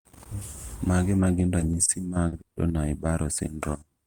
Mage magin ranyisi mag Donnai Barrow syndrome